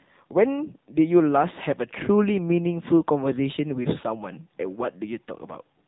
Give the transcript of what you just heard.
when did you last have a truly meaningful conversation with someone and what did you talk about